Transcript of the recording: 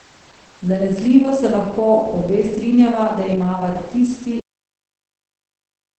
Zanesljivo se lahko obe strinjava, da imava tisti